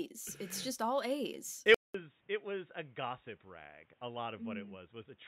A's. It's just all A's. It was it was a gossip rag. A lot of what mm. it was was a